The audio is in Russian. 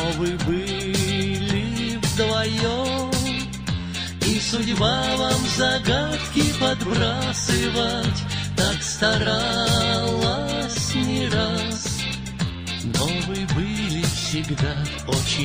вы были вдвоем. И судьба вам загадки подбрасывать Так старалась не раз, Но вы были всегда очень